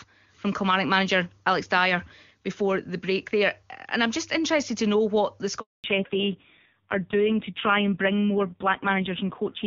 from Kilmarnock manager Alex Dyer before the break there, and I'm just interested to know what the Scottish FA are doing to try and bring more black managers and coaches